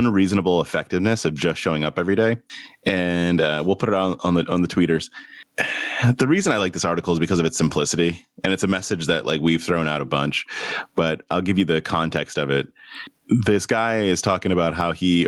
unreasonable effectiveness of just showing up every day. And uh, we'll put it on, on the on the tweeters. The reason I like this article is because of its simplicity, and it's a message that like we've thrown out a bunch. But I'll give you the context of it. This guy is talking about how he,